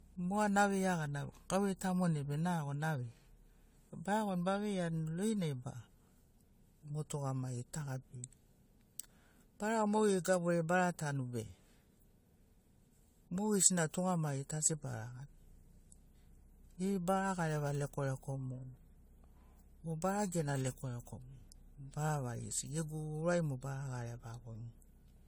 moga naveia gana gauvei ta monai be naeago naveia baeagoni baveiani lorinai ba mo tugamagi tagabini bara mogeri gaburi bara tanu be mogesina tugamagi tu asi bara gabi gei bara gareva lekwalekwa mo mo bara gena lekwalekwa goi bara varigisi gegu urai mo bara gareva goi